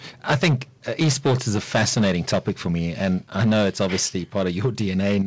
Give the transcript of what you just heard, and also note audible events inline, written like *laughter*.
I think uh, esports is a fascinating topic for me. And I know it's obviously part of your *laughs* DNA